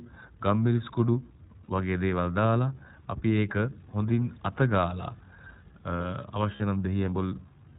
ගම්මිරිස් කුඩු වගේ දේවල් දාලා අපි ඒක හොඳින් අත ගාලා අවශ්‍ය නම් දෙහි ඇඹුල්